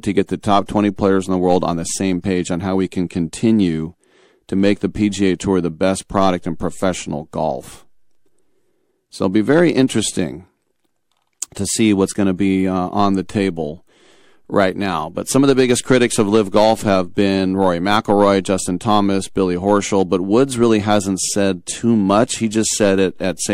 to get the top 20 players in the world on the same page on how we can continue to make the pga tour the best product in professional golf so it'll be very interesting to see what's going to be uh, on the table right now. But some of the biggest critics of LIV Golf have been Rory McIlroy, Justin Thomas, Billy Horschel. But Woods really hasn't said too much. He just said it at St